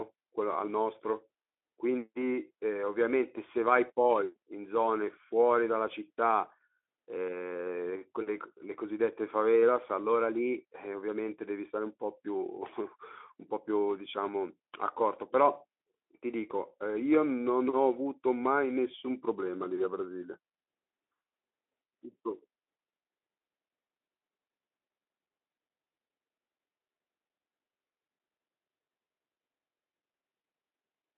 quello al nostro. Quindi, eh, ovviamente, se vai poi in zone fuori dalla città, eh, con le, le cosiddette favelas, allora lì, eh, ovviamente, devi stare un po' più, un po' più, diciamo, accorto. Però ti dico, eh, io non ho avuto mai nessun problema lì a Brasile. Tutto